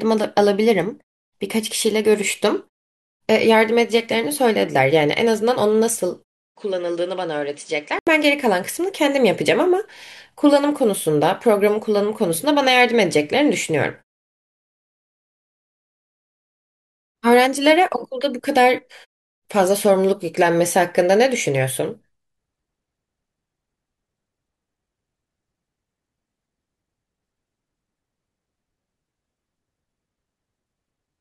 al- alabilirim. Birkaç kişiyle görüştüm. e, yardım edeceklerini söylediler. Yani en azından onun nasıl kullanıldığını bana öğretecekler. Ben geri kalan kısmını kendim yapacağım ama kullanım konusunda, programın kullanım konusunda bana yardım edeceklerini düşünüyorum. Öğrencilere okulda bu kadar fazla sorumluluk yüklenmesi hakkında ne düşünüyorsun?